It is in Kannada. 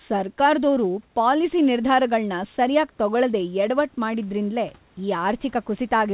ಸರ್ಕಾರ್ದೋರು ಪಾಲಿಸಿ ನಿರ್ಧಾರಗಳ್ನ ಸರ್ಯಾಗ್‌ ತಗೊಳ್ದೇ ಎಡವಟ್ಟ್‌ ಮಾಡಿದ್ರಿಂದ್ಲೇ ಈ ಆರ್ಥಿಕ ಕುಸಿತ